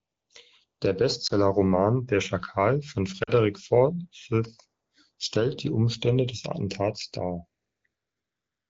Der Bestseller-Roman "Der Schakal" von Frederick Forsyth stellt die Umstände des Attentats dar.